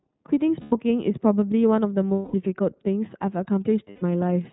quitting smoking is probably one of the most difficult things I've accomplished my life